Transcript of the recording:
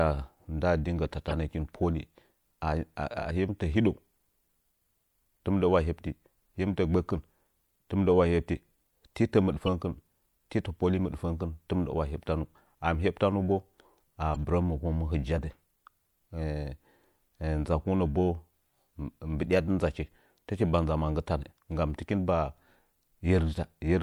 "Daa-daa dinggə” tatanəkin poli ahin tə hədə tində'wa huɓtə nim tə gbəkɨn tɨm ndə iwa hebti ti tə mɨɗfəngkɨn ti tə pəli mɨɗfəngkɨn timndə wa heɓtanu am hebtanu bo are bɨrəməkung mɨ hɨjaddɨ ndzakung mɨ hɨjaddɨ nzakung nəbo mbidyadɨ ndzachi ti mba ndza ma nggɨ tan nggam tɨ kin mba yerdɨta yerda